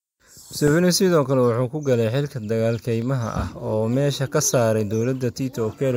Museveni sidoo kale wuxuu ku galay xilka dagaal kaymaha ah oo meesha ka saaray dowladda Tito Okello